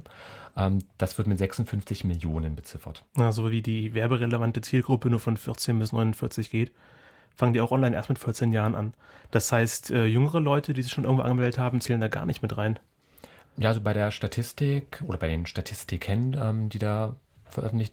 ähm, das wird mit 56 Millionen beziffert. Also wie die werberelevante Zielgruppe nur von 14 bis 49 geht, fangen die auch online erst mit 14 Jahren an. Das heißt, äh, jüngere Leute, die sich schon irgendwo angemeldet haben, zählen da gar nicht mit rein. Ja, also bei der Statistik oder bei den Statistiken, ähm, die da veröffentlicht